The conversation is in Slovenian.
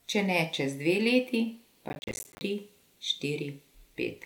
Če ne čez dve leti, pa čez tri, štiri, pet.